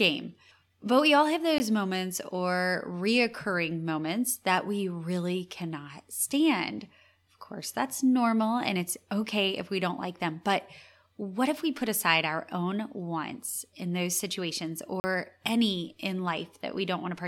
game. But we all have those moments or reoccurring moments that we really cannot stand. Of course, that's normal and it's okay if we don't like them. But what if we put aside our own wants in those situations or any in life that we don't want to